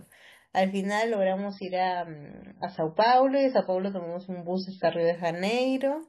al final logramos ir a, mm, a Sao Paulo y de Sao Paulo tomamos un bus hasta Río de Janeiro.